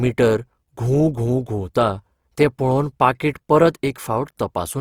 metre घुंव घुंव घुंवता तो पळोवन पाकीट परत एक फावट तपासून